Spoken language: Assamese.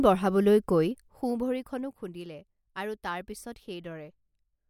বঢ়াবলৈ কৈ সোঁ ভৰিখনো খুন্দিলে আৰু তাৰ পিছত সেইদৰে